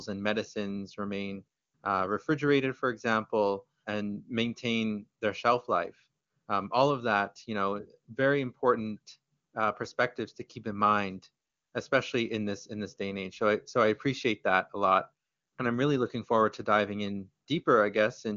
and medicines remain uh, refrigerated, for example, and maintain their shelf life. Um, all of that, you know, very important uh, perspectives to keep in mind, especially in this in this day and age. So, I, so I appreciate that a lot, and I'm really looking forward to diving in deeper, I guess,